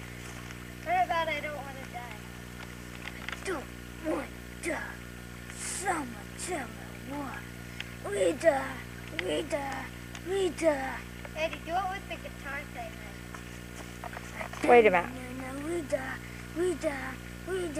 What about I don't want to die? I don't want to die. Someone tell me why. We die. We die. We die. Eddie, do it with the Wait a minute.